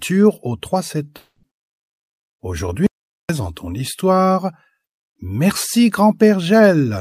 nature aux 3-7 Aujourd'hui, présentons l'histoire Merci grand-père Gel,